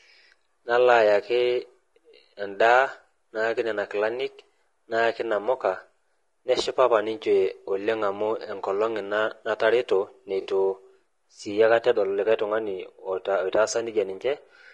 nalo ayaki endaa nayaki nana kilanik nayaki inamuka neshipa apa ninche oleng' amu enkolong' ina natareto netu sii aekata edol likae tung'ani oitaasa nejia ninche